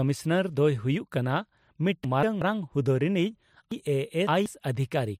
ᱠᱚᱢᱚᱥᱚᱱᱟᱨ ᱫᱚᱭ ᱦᱩᱭᱩᱜ ᱠᱟᱱᱟ ᱢᱤᱫᱴᱟᱝ ᱢᱟᱨᱟᱝ ᱦᱩᱫᱳ ᱨᱮᱱᱤᱡ ᱟᱭᱹᱮᱹᱮᱥᱹ ᱟᱫᱷᱤᱠᱟᱨᱤᱠ᱾